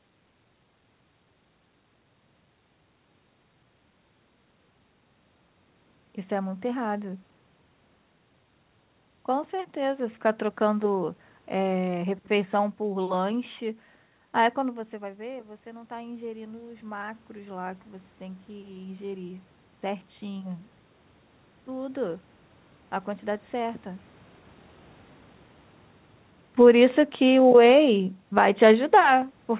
Isso é muito errado. Com certeza, ficar trocando eh, refeição por lanche. Aí quando você vai ver, você não tá ingerindo os macros lá que você tem que ingerir certinho. Tudo, a quantidade certa. Por isso que o whey vai te ajudar, porque o